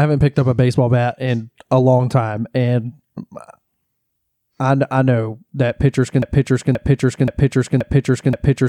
haven't picked up a baseball bat in a long time, and I I know that pitchers can